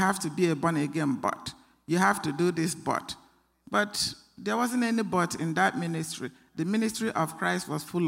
have to be a born again but. You have to do this but. But there wasn't any but in that ministry. The ministry of Christ was full